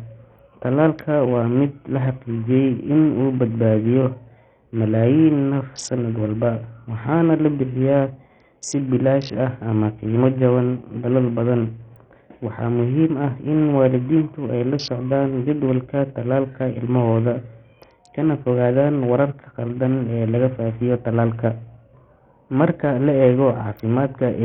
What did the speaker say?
Talalka waa mid la xaqiijiyay in uu badbaadiyo malaayiin naf sanad walba, waxaana la bixiyaa si bilaash ah ama qiimo jaban dalal badan. Waxaa muhiim ah in waalidiintu ay la socdaan jadwalka talaalka ilmahooda, kana fogaadaan wararka khaldan ee laga faafiyo talaalka. Marka la eego caafimaadka